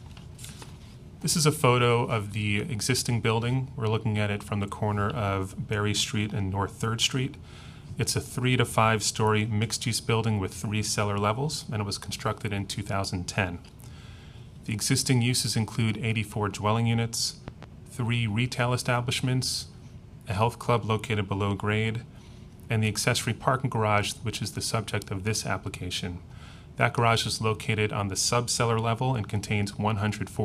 This is a photo of the existing building. We're looking at it from the corner of Berry Street and North 3rd Street. It's a three to five story mixed use building with three cellar levels, and it was constructed in 2010. The existing uses include 84 dwelling units, three retail establishments, a health club located below grade, and the accessory parking garage, which is the subject of this application. That garage is located on the sub level and contains 142